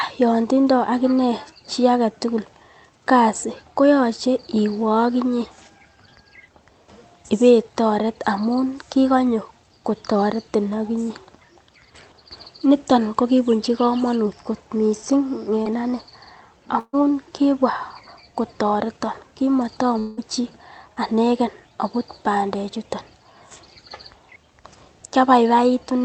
yon tindo ak inee chi age tugul ko yoche iwe oginye ibe itoret amun kigonyo konyokotoretin ak inye. Niton ko kibunchi komonut kot misng en ane amun kibwa kotoreton kimoto amuchi anagen abut bandechuton. Kiabiabitunen